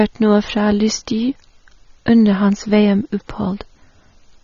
hørt noe fra Lustü under hans VM-opphold?